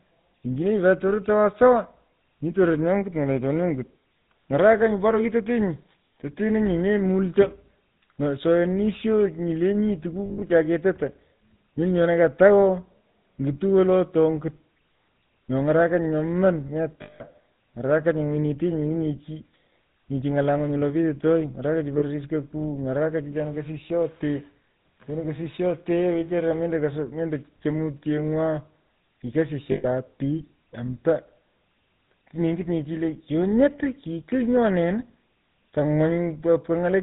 lenchinonyi pat tororot sawa sawa. mi tororot nyo nyit ny’alechoni ongut. Ng’arakanyi pora kitetenyi. tetenenyi. memulto. Nyo soyonisho nyi le nyi tukukuu cha ketoto. mul nyona katagh o. nyutu wolo to ngut. nyo. ny’arakany nyo. an metaghaa. Ng’arakonyi nywinyinete mengit nye chi. mengit nyr chi ng’ala nywany wolo petitoy. ny’araka chi pororis ko ku. ng’araka chi chona kosisyote. Chona kesisyete yee wechara mendo chumutyenywa. kikosiyo pat pich. ombo. kimenyit nye chi lo kionyot. ki kigh nyo nen. tengwan ny’alechi